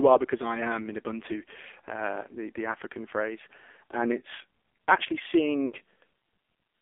are because I am in Ubuntu, uh, the the African phrase, and it's actually seeing